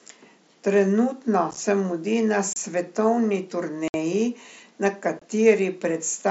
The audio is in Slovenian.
Trenutno se mudi na svetovni turneji, na kateri predstavlja